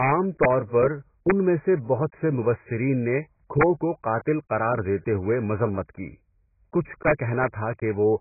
عام طور پر، ان میں سے بہت سے مبصرین نے کھو کو قاتل قرار دیتے ہوئے مذمت کی، کچھ کا کہنا تھا کہ وہ